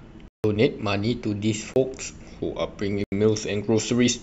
donate money to these folks who are bringing meals and groceries